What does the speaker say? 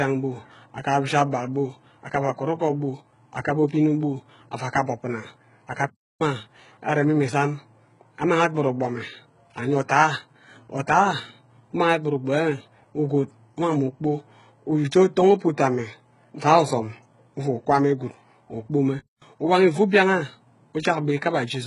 evian gbu akab shi agba gbu akab onoro kpo gbu akab obin gbu ava akab obuna atha iroma aremi mme isan amma agburu gbu amme anye oda ah othai ummang egburu gbu enwe ugod umang mme ukpor uje utongo obodor amme zangie ozom uvu ukwa mme gwud uvu ukpor mme uwan isab mbian ujak mbe kejaga aje